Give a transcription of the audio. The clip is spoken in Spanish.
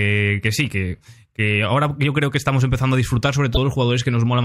que, sí, que, ahora yo creo que estamos empezando a disfrutar sobre todo los jugadores que nos mola